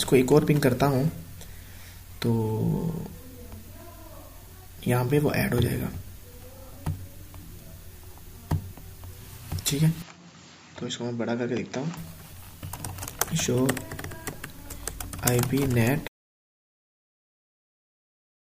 इसको एक और पिंग करता हूँ तो यहाँ पे वो ऐड हो जाएगा ठीक है तो इसको मैं बड़ा करके देखता हूँ शो आई पी नेट